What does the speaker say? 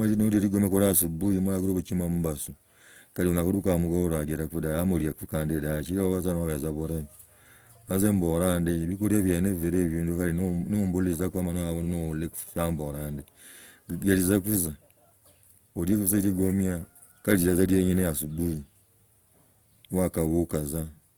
nomala nolia likomia khurura asubuhi ma olagila buchima mmbasi kali onyala kuduka amugoloba olagilaku dabe shikila obe tza ebehe tza burahi ka nzi mbolaa ndi biokulia biene vibili ndi kali kali nombulizako omala nolilaku shia mbolaa ndi gelitza kutza olieku tza ligomia kali za lienyena asibuhi wakabuka tza